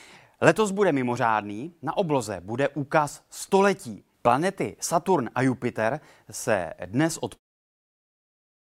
Letos bude mimořádný, na obloze bude úkaz století. Planety Saturn a Jupiter se dnes odpoledne po setmění